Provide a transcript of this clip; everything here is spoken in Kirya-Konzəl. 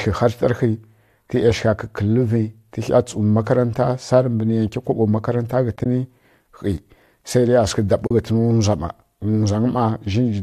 har ɗarkhi tǝ ˈyashǝgha kǝkǝllǝ vi tǝkha tsumbǝ makaranta har tǝrkhi khi sai riya sǝghi daɓǝ ghǝtǝn ghǝna wza ˈma mbǝ wzanyǝ ˈma zhingi